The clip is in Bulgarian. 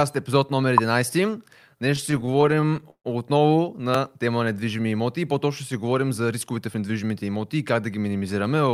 епизод номер 11. Днес ще си говорим отново на тема недвижими имоти и по-точно си говорим за рисковите в недвижимите имоти и как да ги минимизираме във